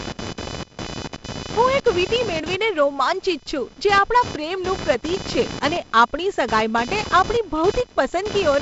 હું એક વીંટી મેળવીને રોમાંચિત છું, જે આપણા પ્રેમનું પ્રતીક છે અને આપણી સગાઈ માટે આપણી ભૌતિક પસંદગીઓને